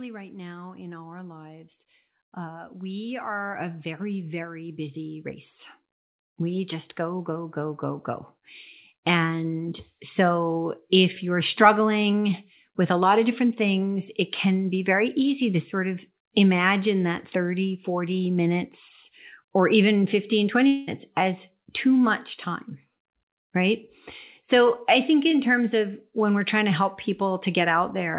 right now in our lives, uh, we are a very, very busy race. We just go, go, go, go, go. And so if you're struggling with a lot of different things, it can be very easy to sort of imagine that 30, 40 minutes or even 15, 20 minutes as too much time, right? So I think in terms of when we're trying to help people to get out there,